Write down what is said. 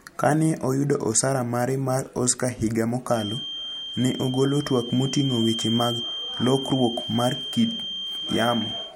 Kane oyudo osara mare mar Oscar higa mokalo, ne ogolo twak moting'o weche mag lokruok mar kit yamo.